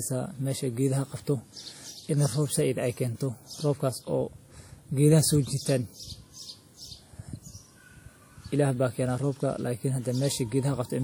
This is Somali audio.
beeraysaa meesha giidha qabto inay hoobsa idin ay keento. Roobkaas oo... giidhaan soo jiitaan. Ilaah baakiyaana roobka laakiin hadda meesha giidha qabto iyo